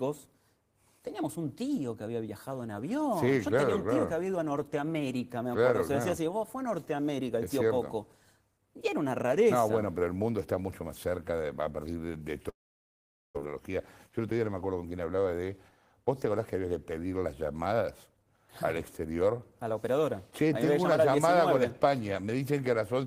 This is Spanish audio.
teníamos un tío que había viajado en avión. yo tenía un tío que había ido a Norteamérica, me acuerdo. Se decía así, vos oh, fue a Norteamérica el tío Coco. Y era una rareza. No, bueno, pero el mundo está mucho más cerca a partir de, todo, tecnología. Yo el otro día no me acuerdo con quién hablaba de ¿Vos te acordás que había que pedir las llamadas al exterior? A la operadora. Sí, tengo una llamada con España, me dicen que a las 11